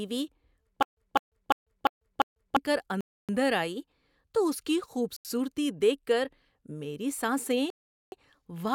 بیوی کر اندر آئی تو اس کی خوبصورتی دیکھ کر میری سانسیں